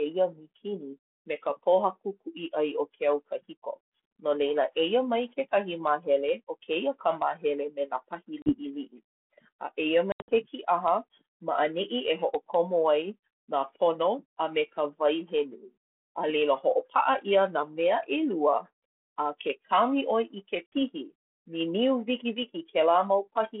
kēia mīkini me ka pōhaku kuʻi ʻai o ke au kahiko. No leila, eia mai kekahi māhele, ʻo kēia ka māhele me nā pahi liʻiliʻi. A eia mai ke kīʻaha, ma ʻaneʻi e hoʻokomo ai nā pono a me ka wai he nui. A leila hoʻopaʻa ʻia nā mea ʻelua a ke kaomi ʻoe i ke pihi, niniu wikiwiki kēlā mau pahi